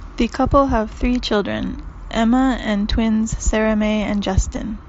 The couple have three children, Emma and twins SaraMai and Justin.